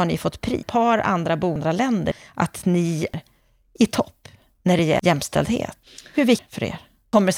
ni fått pris ett par andra bolag andra länder att ni i topp när det gäller jämställdhet. Hur viktigt för er? kommer det sig